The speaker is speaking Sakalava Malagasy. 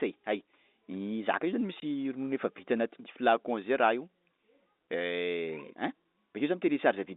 e! hay! i zaka io zany efa misy ronono efa vita anaty flacon zay raha io bakeo za mi-télécharge